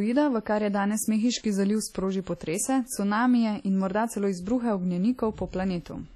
v kar je danes Mehiški zaliv sproži potrese, cunamije in morda celo izbruhe ognjenikov po planetu.